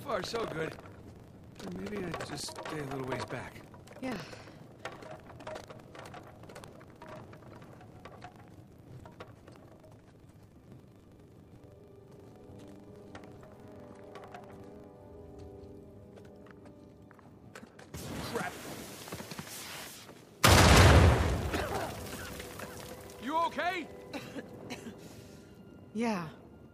far so good. Maybe I just stay a little ways back. Yeah. Crap. You okay? yeah.